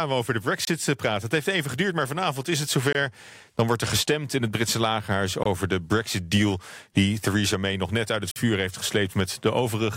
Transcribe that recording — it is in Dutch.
we over de Brexit eh, praten. Het heeft even geduurd, maar vanavond is het zover. Dan wordt er gestemd in het Britse Lagerhuis over de Brexit-deal die Theresa May nog net uit het vuur heeft gesleept met de overige